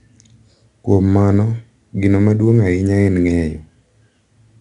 Kuom mano, gino maduong’ ahinya en ng’eyo .